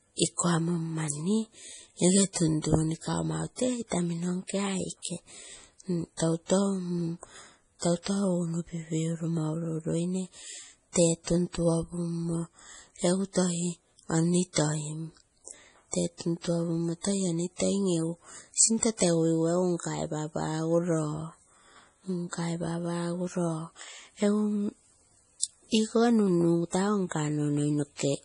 Ikoo amo maniege tuntun kau maute itamino nkee aikee toitou pipigurumo uru uruine tee tuntuopumo tee toi onitoim, tee tuntuo pumo toi onitoim egu sinto tegugu nkai papa egu nkai papa ogu loo igikoge nun nungu tago nka nonoi nokee